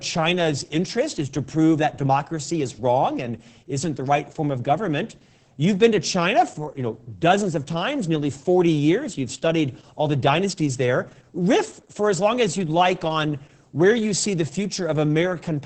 China's interests is to prove that democracy is wrong and isn't the right form of government. You've been to China for you know, dozens of times, nearly 40 years. You've studied all the dynasties there. Riff for as long as you'd like on where you see the future of American